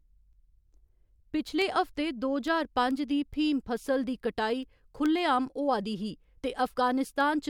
पिछले हफ्ते, दो ज्हार पंज दी फ्हीम फसल दी कटाई खु'ल्ले आम होआ दी ही ते अफगानिस्तान